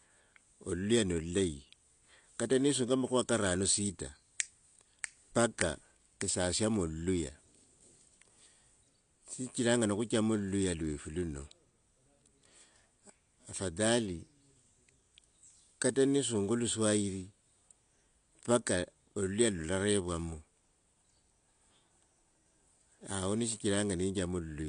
oluluhya no lulaye kate nesunga amakhuva karano sita, baka esasiomo oluluya, sitsilanga nikhuchama oluluhya lwefu luno afadhali kata nesunga oluswahili, paka oluluhya lulawerwamo akho nisho shichilanga nenjama oluluhya.